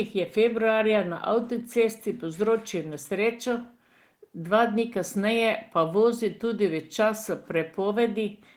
je februarja na avtocesti povzročil nesrečo, dva dni kasneje pa vozil tudi v času prepovedi